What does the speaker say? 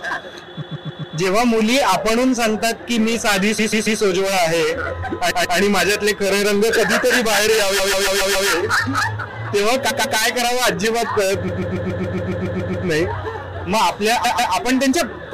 जेव्हा मुली आपणून सांगतात की मी साधी सोजवळ आहे आणि माझ्यातले खरे रंग कधीतरी बाहेर यावे तेव्हा काय करावं अजिबात कळत नाही मग आपल्या आपण त्यांच्या